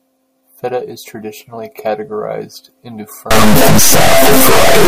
Feta is traditionally categorized into "firm" and "soft"